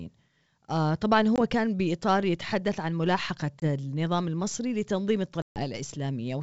آه، طبعا هو كان بإطار يتحدث عن ملاحقة النظام المصري لتنظيم الطلائع الإسلامية